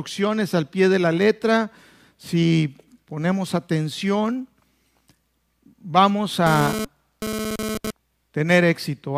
instrucciones al pie de la letra, si ponemos atención, vamos a tener éxito,